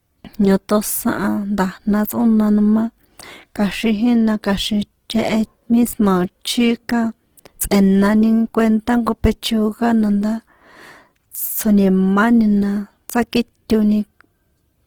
Niotosán a nda̱jna tsꞌóna noma kja̱xin jína kja̱xin chꞌehe misma̱ chika tsꞌe̱nani kuentá jnko pechuga na ndá tsjo̱ni̱máni tsákitoni